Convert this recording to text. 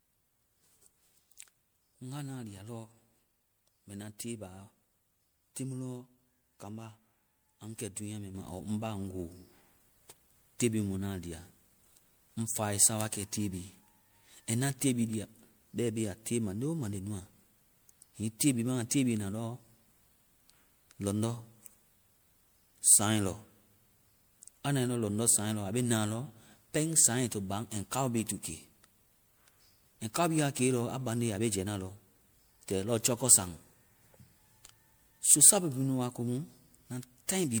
Ngae na lia lɔ mbɛ na te ba-te mu lɔ kambá a ŋ kɛ dúunya mɛɛ ma ɔɔ ŋ ba ŋ wo. Tée bhii mu na lia. Ŋ faisa wakɛ tée bi. Ɛŋna tée bhii lia bɛ be ya te mande o mande nua. Hiŋi te bi mana, te bi na lɔ lɔŋdɔ́ saŋgɛ lɔ. A nae lɔŋdɔ́ saŋgɛ, aa be na lɔ pɛŋ saŋgɛ to baŋ and kao bhii to ke. and kao bi a ke a baŋde lɔ, a be jɛna lɔ. Kɛ lɔ jɔkɔsaŋ. so sabu bi wa komu na táai bhii